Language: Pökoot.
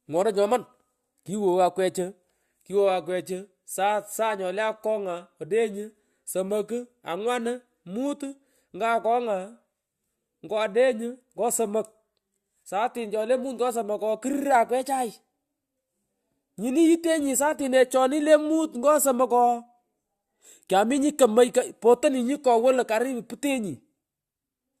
ngwonach nyoman kighoghay akwechu kighoghoy akwechu saa saa nyole kuyit akonga odengu somoki, angwanu, mutu, nga akonga ngwa odenyu ngo somok satin chole mut ngo somok ooh kururo akwechay ngalan sopuch nyini yitenyi saatinechonyi le mut ngo somok le mut ngo somok ooh wamunyi komoy ko potonunyi kowo lo karipu putenyi.